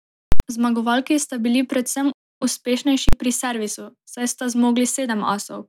Zmagovalki sta bili predvsem uspešnejši pri servisu, saj sta zmogli sedem asov,